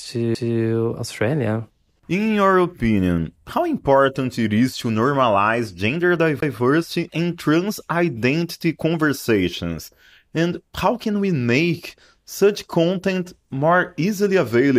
to Australia. In your opinion, how important it is to normalize gender diversity and trans identity conversations? And how can we make such content more easily available